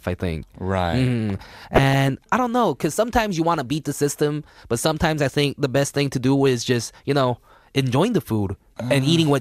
I think. Right. Mm. And I don't know, because sometimes you want to beat the system, but sometimes I think the best thing to do is just, you know, enjoying the food uh, and eating what